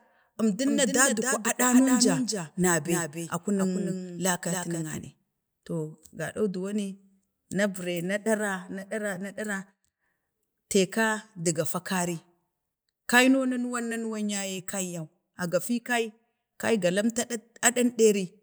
əmdəm na ɗaɗgu a ɗanon ja na bee, a kuneng lakatunuwane to gaɗau dowone na vire na ɗara, na ɗara, na ɗara taika dugeta karii, kai no nanawannanawan ya ye kai yawan, a gafi kai, kai go lamtak aɗan, aɗan ɗeri